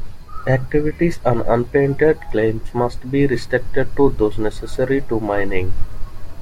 Activities on unpatented claims must be restricted to those necessary to mining.